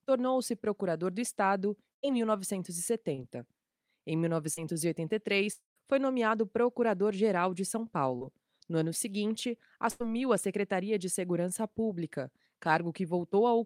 tornou-se procurador do Estado em 1970. Em 1983, foi nomeado Procurador-Geral de São Paulo no ano seguinte, assumiu a Secretaria de Segurança Pública, cargo que voltou a